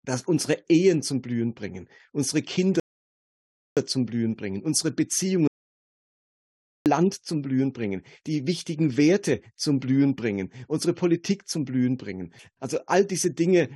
dass unsere Ehen zum Blühen bringen, unsere Kinder zum Blühen bringen, unsere Beziehungen Land zum Blühen bringen, die wichtigen Werte zum Blühen bringen, unsere Politik zum Blühen bringen. Also all diese Dinge